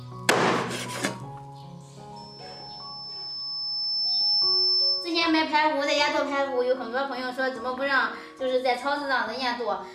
之前买排骨，在家剁排骨，有很多朋友说，怎么不让？就是在超市上，人家剁，